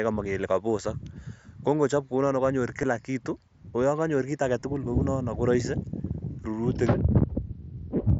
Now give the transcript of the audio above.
amobosokse kongochop kounon kokanyor kila kitu koraisi rurenywan.